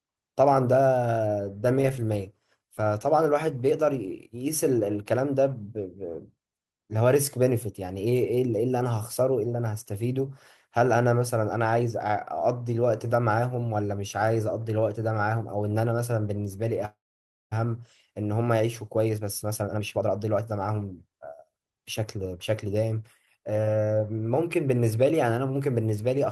طبعا ده ده 100% فطبعا الواحد بيقدر ي- يقيس ال- الكلام ده اللي هو ريسك بينفيت يعني ايه ايه اللي, إيه اللي انا هخسره ايه اللي انا هستفيده هل انا مثلا انا عايز أ- اقضي الوقت ده معاهم ولا مش عايز اقضي الوقت ده معاهم او ان انا مثلا بالنسبه لي اهم ان هم يعيشوا كويس بس مثلا انا مش بقدر اقضي الوقت ده معاهم بشكل بشكل دائم آه، ممكن بالنسبه لي يعني انا ممكن بالنسبه لي